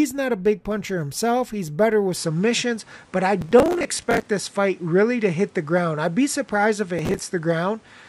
not a big puncher himself. He's better with submissions, but I don't expect this fight really to hit the ground. I'd be surprised if it hits the ground.